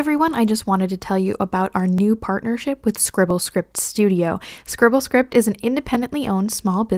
everyone, I just wanted to tell you about our new partnership with Scribble Script Studio. Scribble Script is an independently owned small